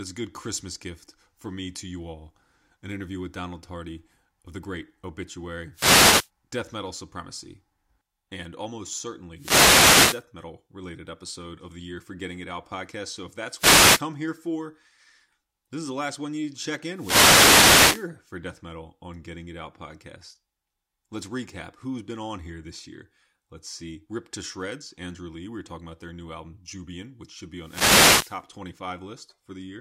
it's a good Christmas gift for me to you all an interview with Donald Tardy of the great obituary, death metal supremacy, and almost certainly the last death metal related episode of the year for Getting It Out podcast. So if that's what you come here for, this is the last one you need to check in with. It's been a big year for death metal on Getting It Out podcast. Let's recap who's been on here this year. Let's see. Ripped to Shreds, Andrew Lee. We were talking about their new album, Jubian, which should be on anybody's top 25 list for the year.